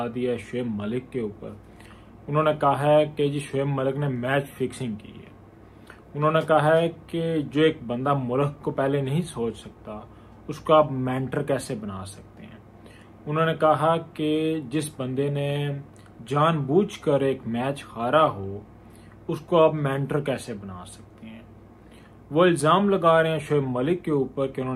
دیا ہے شعیب ملک کے اوپر انہوں نے کہا ہے کہ جی شعیب ملک نے میچ فکسنگ کی ہے انہوں نے کہا ہے کہ جو ایک بندہ ملک کو پہلے نہیں سوچ سکتا اس کو آپ مینٹر کیسے بنا سکتے ہیں انہوں نے کہا کہ جس بندے نے جان بوجھ کر ایک میچ ہارا ہو اس کو آپ مینٹر کیسے بنا سکتے ہیں وہ الزام لگا رہے ہیں شعیب ملک کے اوپر کہ انہوں